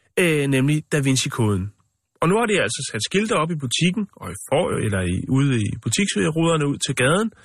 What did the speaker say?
øh, nemlig Da Vinci-koden. Og nu har de altså sat skilte op i butikken, og i for, eller i, ude i butiksruderne ud til gaden,